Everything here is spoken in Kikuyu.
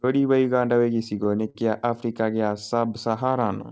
Bũrũri wa ũganda wĩ gĩcigo-inĩ gĩa Africa gĩa Sub Saharan